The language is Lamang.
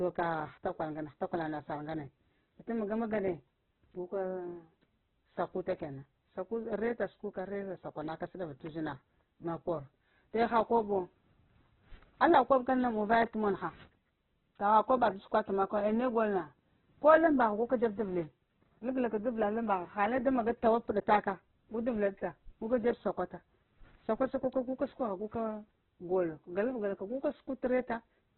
doka həta kwal ŋgane hətakwala nasar ŋgane vita maga-maga ɗe, guka sakuta kenan sa ku, reta səkuka reta sakwana ka səɗaghva t'uzina ha makor aya ha koɓ wo ala kob kana na mun vaye t'mon ghaŋ ka koɓa da səkwa ta maku aya ne gol na, ko lambagha guka dzeb da vəlini labla ka da vəla lambagha ha la da maga tawa pəɗa taka gu da vəlaɗata gu ka da dzeb sakwata, saka-sakwa ka guka golo, galaf gala ka guka səkwa t'reta